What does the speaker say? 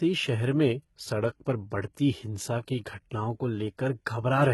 शहर में सड़क पर बढ़ती हिंसा की घटनाओं को लेकर घबरा